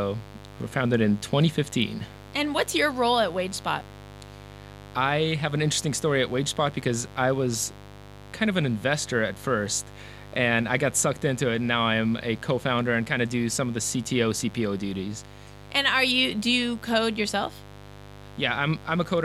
we were founded in 2015. And what's your role at WageSpot? I have an interesting story at WageSpot because I was kind of an investor at first, and I got sucked into it. And now I am a co-founder and kind of do some of the CTO CPO duties. And are you do you code yourself? yeah, I'm I'm a coder